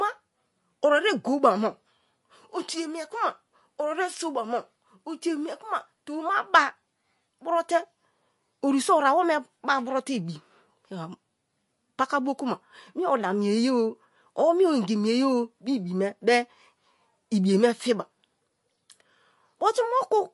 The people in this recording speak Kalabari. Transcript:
orere go ba mo o tiei miw kuma orere sō ba mo, ō tie kuma tom'ma ba bro te ori so ar' awome ba bro bre ibi, paka bo kuma mie oda mie yer o or mie o ingi mie yeo be-ibi me be ibiye me fiba. But moku